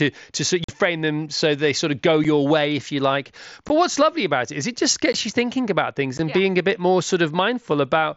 to so you frame them so they sort of go your way if you like. But what's lovely about it is it just gets you thinking about things and yeah. being a bit more sort of mindful about